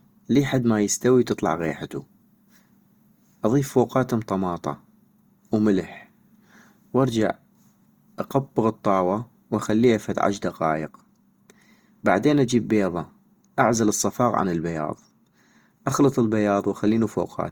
لي حد ما يستوي وتطلع غيحتو، اضيف فوقاتم طماطة وملح، وارجع اقبغ الطاوة واخليها فد عشغ دقايق ،- بعدين اجيب بيضة، اعزل الصفاغ عن البياض، اخلط البياض واخلينو فوقاتا،